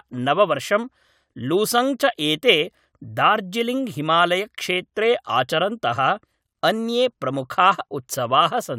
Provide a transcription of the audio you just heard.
नववर्षं, लूसूङ्ग् च एते दार्जिलिङ्ग् हिमालयक्षेत्रे आचरन्तः अन्ये प्रमुखाः उत्सवाः सन्ति।